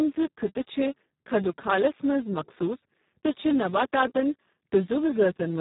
زٕ خطہٕ چھِ خدو خالس منز مخصوص تہٕ چھِ نباتاتن تہٕ زٗو زٲژن